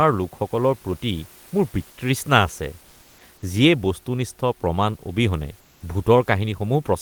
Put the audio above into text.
লোকসকলৰ প্ৰতি মোৰ বিতৃষ্ণা আছে যিয়ে বস্তুনিষ্ঠ প্ৰমাণ অবিহনে ভূতৰ কাহিনীসমূহ